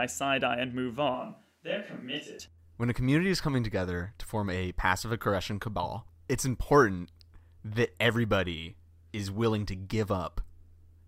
side eye and move on. They're committed. When a community is coming together to form a passive aggression cabal, it's important that everybody is willing to give up